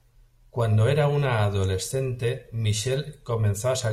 Cuando era una adolescente Michelle comenzó a salir